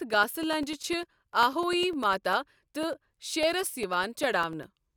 گاسہٕ لنٛجہِ چھِ آہوئی ماتا تہٕ شیرَس یِوان چڑاونہٕ۔